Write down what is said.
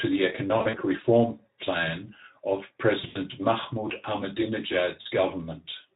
to the Economic reform plan of President Mahmoud Ahmadinejad's Government.